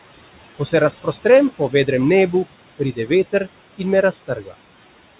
Ko se razprostrem po vedrem nebu, pride veter in me raztrga.